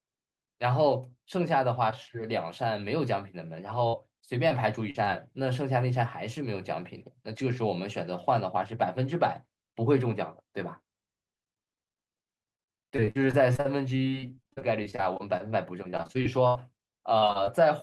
然后剩下的话是两扇没有奖品的门，然后随便排除一扇，那剩下那扇还是没有奖品的。那这个时候我们选择换的话是百分之百不会中奖的，对吧？对，就是在三分之一的概率下，我们百分百不中奖。所以说，呃，在